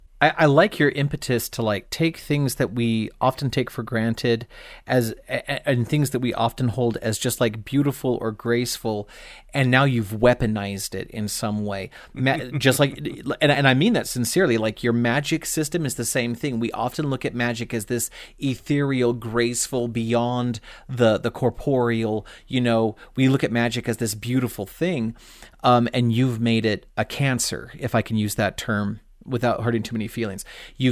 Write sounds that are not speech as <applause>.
I, I like your impetus to like take things that we often take for granted as and things that we often hold as just like beautiful or graceful and now you've weaponized it in some way <laughs> just like and, and i mean that sincerely like your magic system is the same thing we often look at magic as this ethereal graceful beyond the the corporeal you know we look at magic as this beautiful thing um, and you've made it a cancer if i can use that term without hurting too many feelings. You've